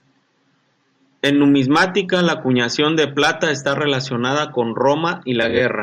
En numismática la acuñación de plata está relacionada con Roma y la guerra.